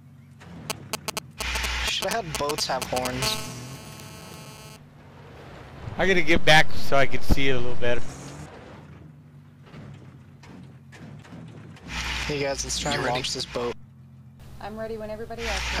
should have had boats have horns. I gotta get back so I can see it a little better. Hey guys, let's try you and ready? launch this boat. I'm ready when everybody else is.